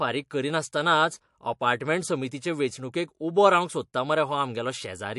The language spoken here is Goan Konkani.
फारीक करिनासतनाच अपार्टमेंट समितीचे वेंचणुकेक उबो रावंक सोदता मरे हो आमगेलो शेजारी!